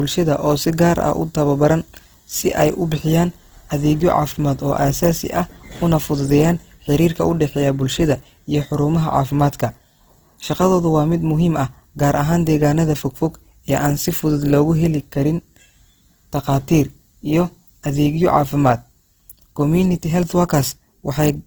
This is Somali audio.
bulshada oo si gaar ah u tababaran si ay u bixiyaan adeegyo caafimaad oo aasaasi ah una fududeeyaan xiriirka u dhexeeya bulshada iyo xarumaha caafimaadka. Shaqadoodu waa mid muhiim ah, gaar ahaan deegaanada fogfog ee aan si fudud loogu helin dhakhaatiir iyo adeegyo caafimaad. Community health workers waxay